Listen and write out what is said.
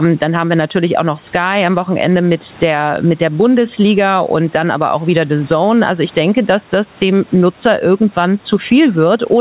dann haben wir natürlich auch noch Sky am Wochenende mit der mit der Bundesliga und dann aber auch wieder The Zone. Also ich denke, dass das dem Nutzer irgendwann zu viel wird